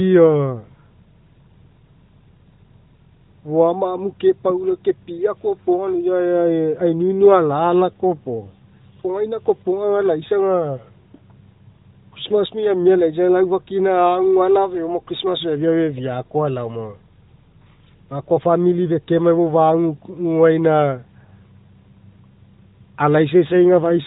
pia, foama amu kepaula ke pia kopoga aga ioisa aga ainunu alala kopoga. Puo gaina kopoga aga laisa aga christmas miamia laisa aga aufakina agu aga alafeoma chrsitmas feafia fefiakoa laoma moia. Gakoa famili fekemai fou fa'aguguaina, alaisaisa aga faisai